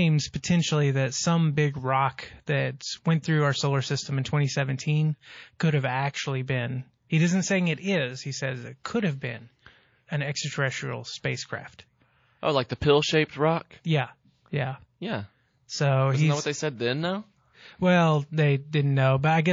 potentially that some big rock that went through our solar system in 2017 could have actually been. He doesn't saying it is. He says it could have been an extraterrestrial spacecraft. Oh, like the pill shaped rock. Yeah, yeah, yeah. So isn't that what they said then? Though well, they didn't know, but I